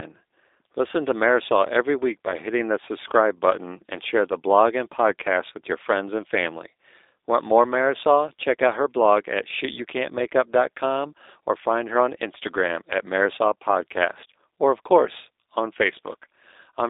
in. Listen to Marisol every week by hitting the subscribe button and share the blog and podcast with your friends and family. Want more Marisol? Check out her blog at shityoucan'tmakeup.com or find her on Instagram at Marisol Podcast or, of course, on Facebook. I'm